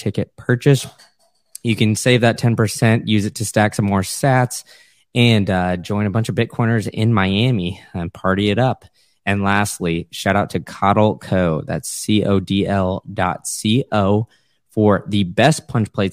ticket purchase. You can save that 10%, use it to stack some more sats, and uh, join a bunch of Bitcoiners in Miami and party it up. And lastly, shout out to Codl Co. That's C O D L dot C O for the best punch plates